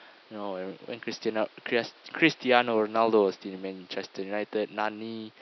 you know when when Christina Christ Cristiano-Ronaldo is still in Manchester-United Nani